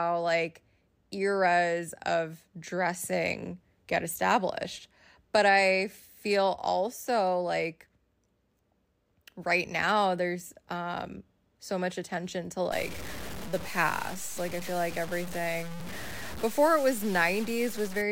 like, eras of dressing get established. But I feel also like right now there's um so much attention to like the past. Like I feel like everything before it was 90s was very